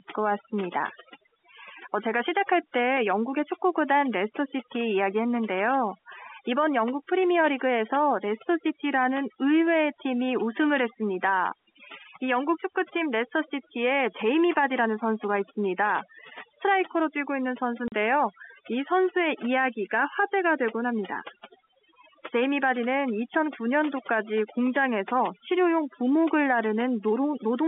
듣고 왔습니다. 어, 제가 시작할 때 영국의 축구구단 레스터시티 이야기했는데요. 이번 영국 프리미어리그에서 레스터시티라는 의외의 팀이 우승을 했습니다. 이 영국 축구팀 레스터시티에 제이미 바디라는 선수가 있습니다. 스트라이커로 뛰고 있는 선수인데요. 이 선수의 이야기가 화제가 되곤 합니다. 제이미 바디는 2009년도까지 공장에서 치료용 부목을 나르는 노동,